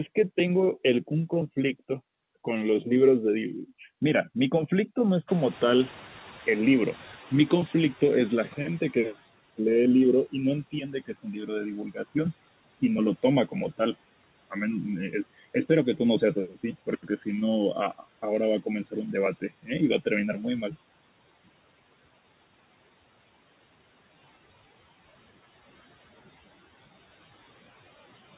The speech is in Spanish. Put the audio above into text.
que tengo el, un conflicto con los libros de Disney. Mira, mi conflicto no es como tal el libro. Mi conflicto es la gente que lee el libro y no entiende que es un libro de divulgación y no lo toma como tal. A men- es- espero que tú no seas así, porque si no, a- ahora va a comenzar un debate, ¿eh? y va a terminar muy mal.